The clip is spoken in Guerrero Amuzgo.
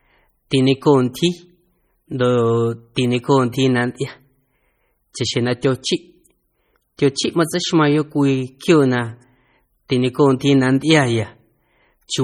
tiñecooꞌ ntyji ndoꞌ tiñecooꞌ ntyjii na nntꞌia chaxjeⁿ na tyochiꞌ, tyochiꞌ matseixmaⁿyoꞌ cwii quiooꞌ na tiñecooꞌ ntyjii na nntꞌiaya